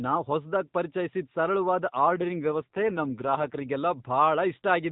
ನಾವ್ ಹೊಸ್ದಾಗ್ ಪರಿಚಯ್ಸಿದ್ ಸರಳವಾದ್ ಆರ್ಡರಿಂಗ್ ವ್ಯವಸ್ಥೆ ನಮ್ ಗ್ರಾಹಕ್ರಿಗೆಲ್ಲ ಭಾಳ ಇಷ್ಟ ಆಗಿದೆ.